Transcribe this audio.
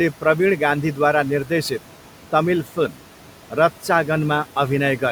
प्रवीण गान्धीद्वारा निर्देशित तमिल फिल्म रत्चागनमा अभिनय